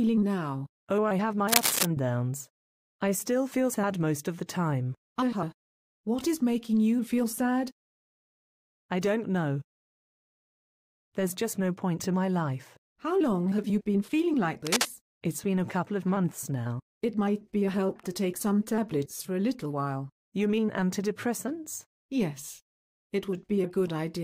feeling now? Oh, I have my ups and downs. I still feel sad most of the time. Uh huh. What is making you feel sad? I don't know. There's just no point to my life. How long have you been feeling like this? It's been a couple of months now. It might be a help to take some tablets for a little while. You mean antidepressants? Yes. It would be a good idea